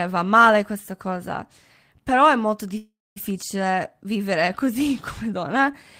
va male questa cosa. Però è molto difficile vivere così come donna.